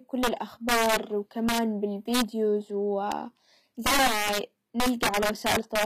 كل الاخبار، وكمان بالفيديوز زي ما نلقى على وسائل التواصل